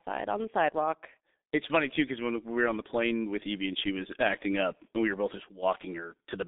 outside on the sidewalk. It's funny too because when we were on the plane with Evie and she was acting up, and we were both just walking her to the